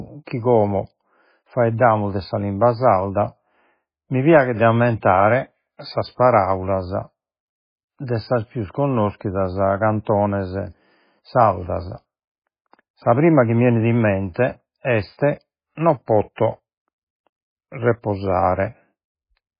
chi como faeddamus de sa limba sarda mi piaghet de ammentare sas paraulas de sas pius connoschidas cantones sardas. Sa prima chi mi 'enit in mente est non poto reposare,